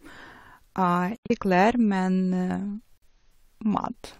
klær, men mat.